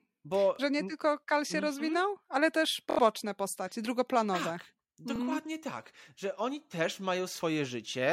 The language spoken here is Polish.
Bo... Że nie tylko Kal się mhm. rozwinął, ale też poboczne postacie, drugoplanowe. Tak, mm. dokładnie mm. tak, że oni też mają swoje życie,